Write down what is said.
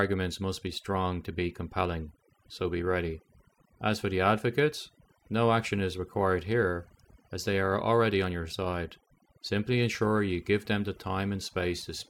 arguments must be strong to be compelling, so be ready. As for the advocates, no action is required here as they are already on your side. Simply ensure you give them the time and space to